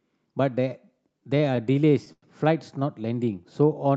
but there there are delays flights not landing so on